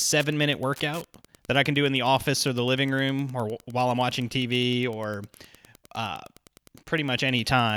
seven minute workout that I can do in the office or the living room or while I'm watching TV or uh, pretty much any time.